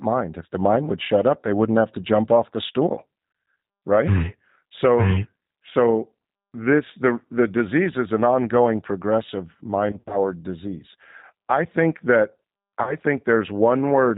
mind. If the mind would shut up, they wouldn't have to jump off the stool. Right. So, so this the the disease is an ongoing progressive mind powered disease. I think that I think there's one word